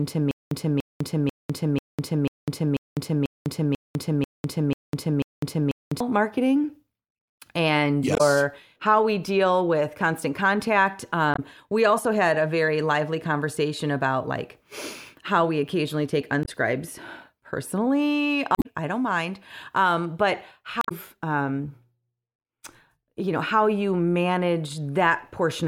to me marketing and yes. your how we deal with constant contact. Um, we also had a very lively conversation about like how we occasionally take unsubscribes personally i don't mind um but how you've um you know how you manage that portion